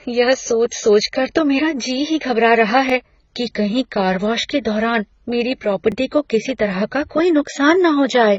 यह सोच सोचकर तो मेरा जी ही घबरा रहा है कि कहीं कार वॉश के दौरान मेरी प्रॉपर्टी को किसी तरह का कोई नुकसान ना हो जाए।